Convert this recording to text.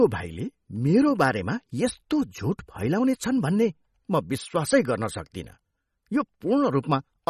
भाइले मेरो बारेमा यस्तो झुट फैलाउनेछन् भन्ने म विश्वासै गर्न सक्तिनँ। यो पूर्ण रूपमा